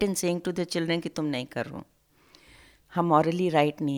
in saying to the children कि तुम नहीं करो हम मॉरली राइट नहीं